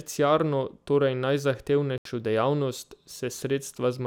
terciarno, torej najzahtevnejšo dejavnost, se sredstva